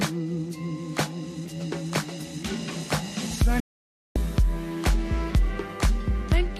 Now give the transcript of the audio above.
Sunny Thank